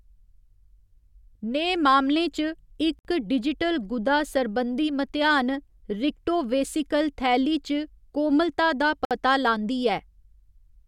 नेह् मामलें च, इक डिजिटल गुदा सरबंधी मतेआन रीक्टोवेसिकल थैली च कोमलता दा पता लांदी ऐ।